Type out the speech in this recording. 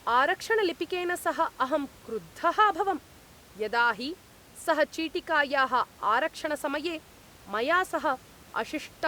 आरक्षणलिपिकेन सह अहं क्रुद्धः अभवम्, यदा हि सः चीटिकायाः आरक्षणसमये मया सह अशिष्टः